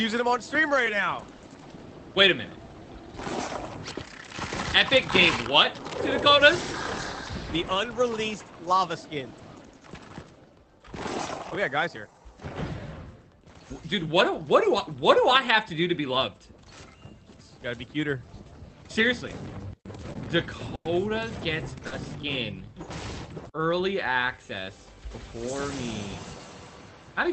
using them on stream right now. Wait a minute. Epic gave what to Dakotaz? The unreleased lava skin. Oh, we got guys here. Dude, what do, what do I what do I have to do to be loved? You gotta be cuter. Seriously. Dakota gets a skin. Early access before me. Not